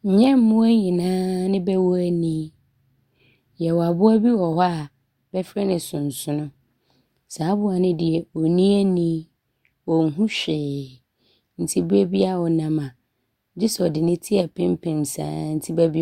Nyɛ mmoa nyinaa ne bɛwɔ ani. Yɛwɔ aboa bi wɔ hɔ a bɛfrɛ no sonsono. Saa aboa no deɛ ɔnni ani. Ɔnhu hwee nti berɛ biaa ɔnam a gye sɛ ɔde ne ti ɔɔpempem saa nti baabi